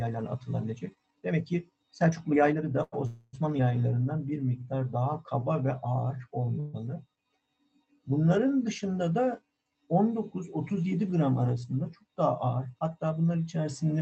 yaylarla atılabilecek. Demek ki Selçuklu yayları da Osmanlı yaylarından bir miktar daha kaba ve ağır olmalı. Bunların dışında da 19-37 gram arasında çok daha ağır. Hatta bunlar içerisinde